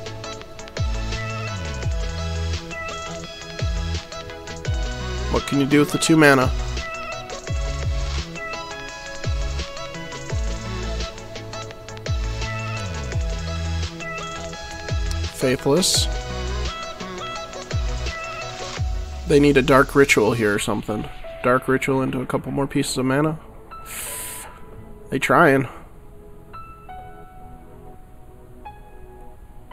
What can you do with the two mana? Faithless. They need a Dark Ritual here or something. Dark Ritual into a couple more pieces of mana. They trying.